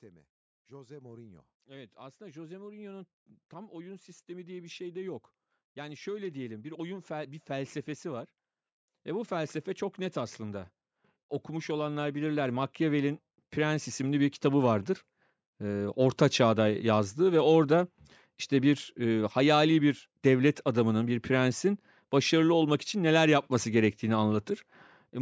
Jose Mourinho. Evet aslında Jose Mourinho'nun tam oyun sistemi diye bir şey de yok. Yani şöyle diyelim bir oyun fel, bir felsefesi var. Ve bu felsefe çok net aslında. Okumuş olanlar bilirler Machiavelli'nin Prens isimli bir kitabı vardır. Ee, Orta Çağ'da yazdığı ve orada işte bir e, hayali bir devlet adamının bir prensin başarılı olmak için neler yapması gerektiğini anlatır. E,